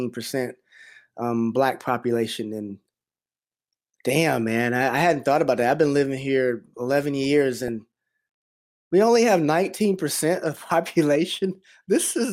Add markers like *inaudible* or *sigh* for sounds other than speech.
percent um, black population, and damn, man, I, I, hadn't thought about that. I've been living here 11 years, and we only have 19 percent of *laughs* population. This is